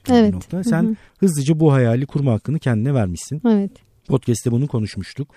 evet. bir nokta. Sen hı hı. hızlıca bu hayali kurma hakkını kendine vermişsin. Evet. Podcast'te bunu konuşmuştuk.